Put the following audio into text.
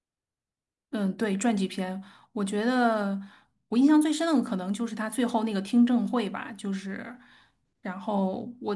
嗯，对，传记片，我觉得我印象最深的可能就是他最后那个听证会吧，就是，然后我